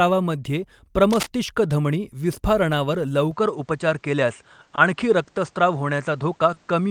रक्तस्त्रावामध्ये प्रमस्तिष्क धमनी विस्फारणावर लवकर उपचार केल्यास आणखी रक्तस्राव होण्याचा धोका कमी होऊ शकतो.